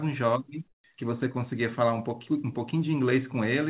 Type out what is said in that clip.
um jovem, que você conseguia falar um pouquinho, um pouquinho de inglês com eles